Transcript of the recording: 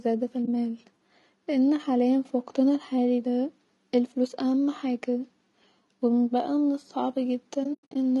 بعرف اتكلم مع الحيوانات-لاني من الاشخاص المحبين للحيوانات جداا- احب اربي كلاب-قطط-بحب ال-الحيوانات عموما-والطيور بحس بالسعاده وانا